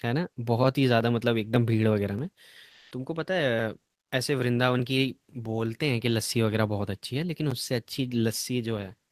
है ना? बहुत ही ज़्यादा मतलब एकदम भीड़ वगैरह में। तुमको पता है ऐसे वृंदावन की बोलते हैं कि लस्सी वगैरह बहुत अच्छी है, लेकिन उससे अच्छी लस्सी जो है